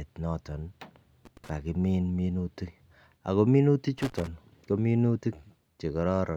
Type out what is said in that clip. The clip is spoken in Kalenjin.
noton kakimin minutik ako minutik chuton kominutik chekororon